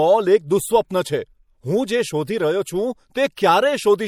Mall એક દુઃસ્વપ્ન છે. હું જે શોધી રહ્યો છું તે ક્યારેય શોધી